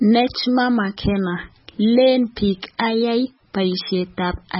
Najma Makena: Leen biik ayae boisyetab